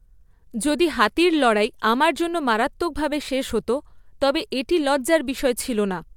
যদি হাতির লড়াই আমার জন্য মারাত্মকভাবে শেষ হত, তবে এটি লজ্জার বিষয় ছিল না।